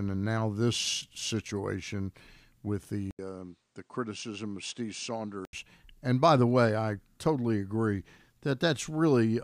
and now this situation with the uh, the criticism of Steve Saunders. And by the way, I totally agree that that's really